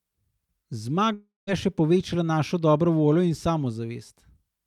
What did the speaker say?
Zmaga le povečala našo dobro voljo in samozavest.